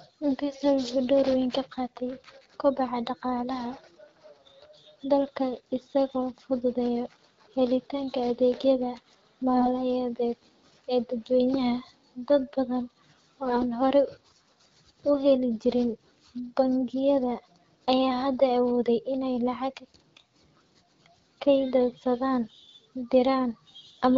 M-Pesa wuxuu door weyn ka qaatay kobaca dhaqaalaha dalka isagoo fududeeyay helitaanka adeegyada maaliyadeed ee dadweynaha. Dad badan oo aan hore u heli jirin bangiyada ayaa hadda awooday in ay lacag kaydsadaan, diraan, ama